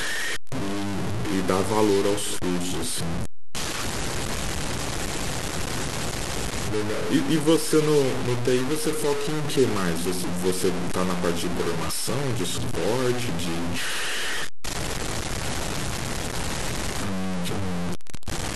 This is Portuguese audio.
e, e dar valor aos cursos, assim. Legal. E, e você no, no TI, você foca em que mais? Você, você tá na parte de programação, de suporte, de... Ah, que legal.